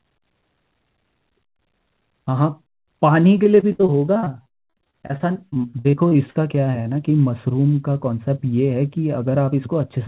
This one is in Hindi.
हाँ हाँ, पानी के लिए भी तो होगा ऐसा म- देखो इसका क्या है ना कि मशरूम का कॉन्सेप्ट ये है कि अगर आप इसको अच्छे से